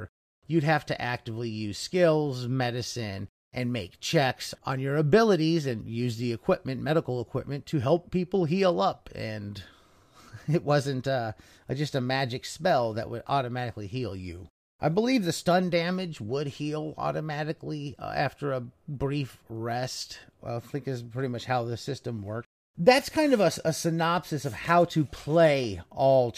You'd have to actively use skills, medicine, and make checks on your abilities and use the equipment, medical equipment, to help people heal up. And it wasn't uh, just a magic spell that would automatically heal you. I believe the stun damage would heal automatically uh, after a brief rest. I think is pretty much how the system worked. That's kind of a, a synopsis of how to play